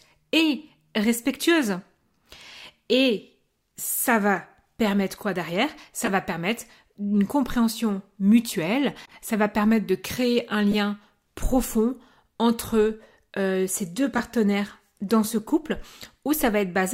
et respectueuse. Et ça va permettre quoi derrière Ça va permettre une compréhension mutuelle, ça va permettre de créer un lien profond entre euh, ces deux partenaires dans ce couple, où ça va être basé